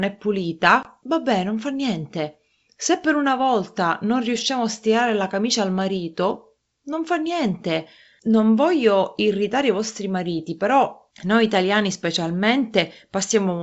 è pulita, vabbè, non fa niente. Se per una volta non riusciamo a stirare la camicia al marito, non fa niente. Non voglio irritare i vostri mariti, però noi italiani specialmente passiamo